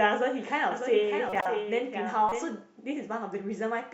ya so he kind of say ya lah then bin hao so this is one of the reasons why bin